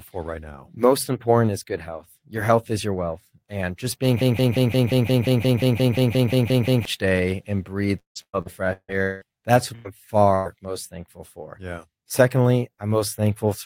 for right now? Most important is good health. Your health is your wealth. And just being each day and breathe and smell the fresh air that's what I'm far most thankful for. Yeah. Secondly, I'm most thankful for